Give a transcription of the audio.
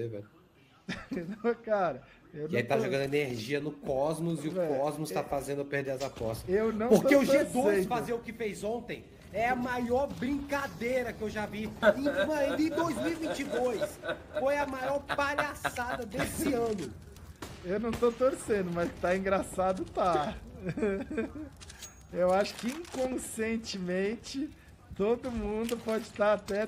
velho cara. Eu e aí tá jogando energia no Cosmos e o Cosmos tá fazendo perder as apostas. Eu não Porque o G2 pensando. fazer o que fez ontem é a maior brincadeira que eu já vi. Em, em 2022 foi a maior palhaçada desse ano. Eu não tô torcendo, mas tá engraçado, tá. Eu acho que inconscientemente todo mundo pode estar tá até